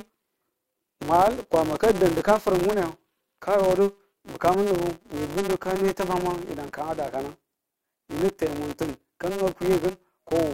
mwan kwama ka danu ka firmune kayodu bi̱kamu nubu we bi̱nunu kane tamang mwon yi̱nag kan dakan yinu temun tin ka ga kuye ki̱n ko wu